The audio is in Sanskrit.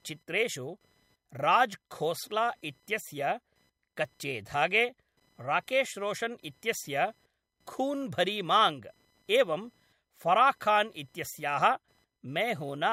राज् खोस्ला इत्यस्य कच्चे धागे, राकेश् रोशन् इत्यस्य खून् भरी मांग, एवं फराह् खान् इत्यस्याः मैं हू न,